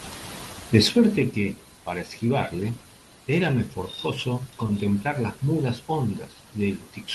de suerte que para esquivarle érame forzoso contemplar las mudas ondas del